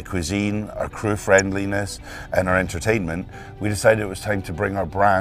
cuisine, our crew friendliness, and our entertainment. We decided it was time to bring our brand